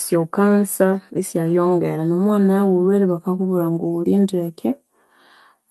ngesyokasa isyayongera, namunabya iwulhwere bakakubwirambu wulye ndeke